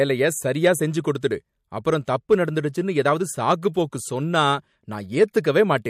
வேலைய சரியா செஞ்சு கொடுத்துடு, அப்புறம் தப்பு நடந்துடுச்சுன்னு ஏதாவது சாக்குபோக்கு சொன்னா நான் ஏத்துக்கவே மாட்டேன்.